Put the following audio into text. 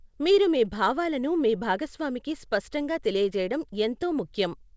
మీరు మీ భావాలను మీ భాగస్వామికి స్పష్టంగా తెలియజేయడం ఎంతో ముఖ్యం.